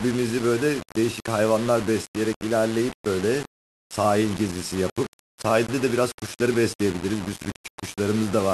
hobimizi böyle değişik hayvanlar besleyerek ilerleyip böyle sahil gezisi yapıp sahilde de biraz kuşları besleyebiliriz. Bir sürü küçük kuşlarımız da